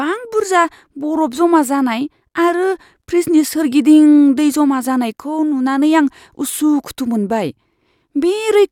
बुरजा बरफ जमा जानाय आरो फ्रिजनि सोरगिदिं दै जमा जानायखौ नुनानै आं उसुखुथु मोनबाय, बे